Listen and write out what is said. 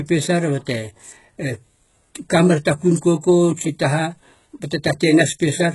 pepesar bate e- ka mer ta kuin kokou tsi ta ha bate tate nas pesar,